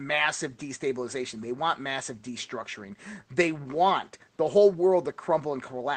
massive destabilization. They want massive destructuring. They want the whole world to crumble and collapse.